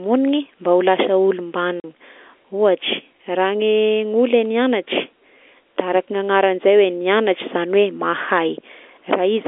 mba ho lasa olom-bagnona ohatry raha ny olo nianatry da araka gny anaragny izay hoe nianatry izagny hoe mahay, raha izy